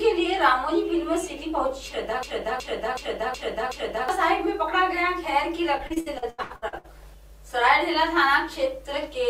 के लिए Ramoji film city पहुंची श्रद्धा साहिब में पकड़ा गया खैर की लकड़ी से लदा ट्रक सरायढेला थाना क्षेत्र के